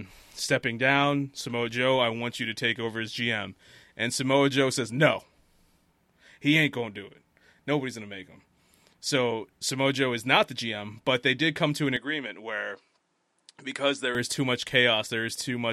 stepping down, Samoa Joe. I want you to take over as GM." And Samoa Joe says, "No, he ain't gonna do it. Nobody's gonna make him." So Samoa Joe is not the GM, but they did come to an agreement where, because there is too much chaos, there is too much